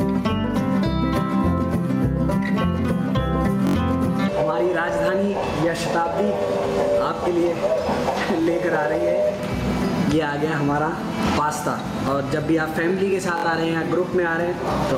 हमारी राजधानी या शताब्दी आपके लिए लेकर आ रही है ये आ गया हमारा पास्ता और जब भी आप फैमिली के साथ आ रहे हैं या ग्रुप में आ रहे हैं तो